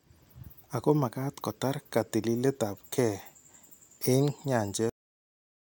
Ago magaat kotar katililet ap gee eng' nyanjet.